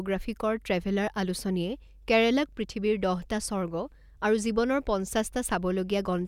জিঅ'গ্ৰাফিকৰ Traveller আলোচনীয়ে কেৰালাক পৃথিৱীৰ দহটা স্বৰ্গ আৰু জীৱনৰ পঞ্চাছটা চাব লগীয়া